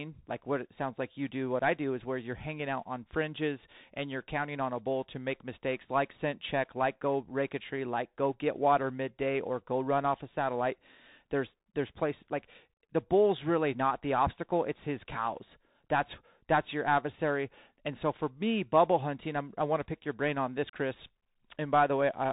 like what it sounds like you do, what I do is where you're hanging out on fringes and you're counting on a bull to make mistakes like scent check, like go rake a tree, like go get water midday or go run off a satellite. There's there's places like the bull's really not the obstacle, it's his cows. That's that's your adversary. And so for me, bubble hunting, I'm, i want to pick your brain on this, Chris. And by the way, I